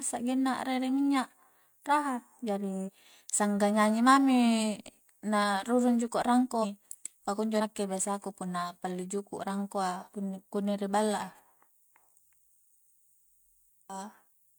sa'genna a'rere minnya raha jari sangga nyanyi mami na rurung juku' rangko ri pammaja a inni pakunjo nakke biasa ku punna pallu juku' rangkoa kunni-kunni riballa a a